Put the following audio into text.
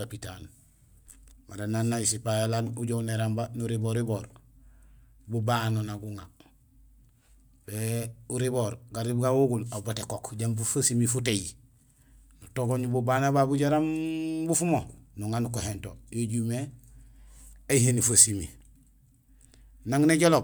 lopitaan. Mara nang nay sipayolaal ujoow néramba nuriboor riboor; bubano na guŋa. Bé uriboor, gariib gawugul, aw boot ékok jambi fesimi futéy, nutogooñ bubano babu jaraam bufumo, nuŋa nukohéén; yo éjumé éyihéni fesimi. Nang néjoloob,